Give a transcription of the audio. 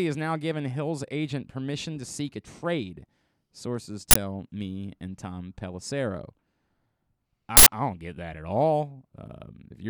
has now given Hill's agent permission to seek a trade, sources tell me and Tom Pelissero. I, I don't get that at all. Um, if you're